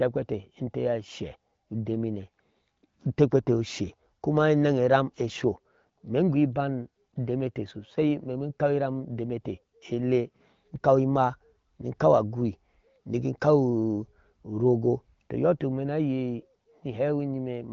eshekpete, inte ashee udemine otekpe e inte oshee, kuma eneŋ eram esho imee in goo iban udemete sosai, in mee in kaw iram udemete elee, in kaw imaa ni kaw agui nigi inkaw urogo. tɔɔ iyɔɔ ituk imee ni ayei in hɛwiyime